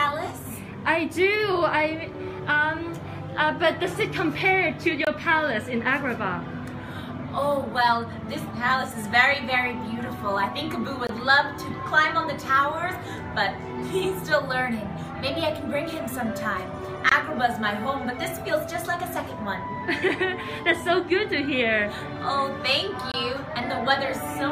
palace? I do. I um, uh, but does it compare to your palace in Agrabah? Oh well, this palace is very, very beautiful. I think Abu would love to climb on the towers, but he's still learning. Maybe I can bring him sometime. is my home, but this feels just like a second one. That's so good to hear. Oh, thank you. And the weather is so